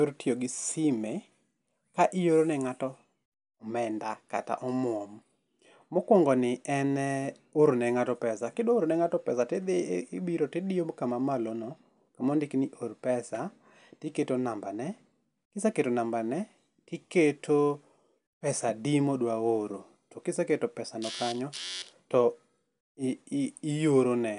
yor tiyo gi sime ka ioro ne ng'ato omenda kata omwom. Mokwono ni en oro ne ng'ato pesa, kidwa orone ng'ato pesa tidhi ibiro tidio kama malo no kama ondik ni or pesa tiketo namba ne kiseketo namba ne tiketo pesa adi modwaoro oro to kiseketo pesa no kanyo to i i ioro ne